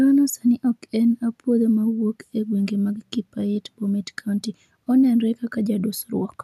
sani ok en apuodho mawuok ee gwenge mag Kipait Bomet County, onenre kaka jadusruok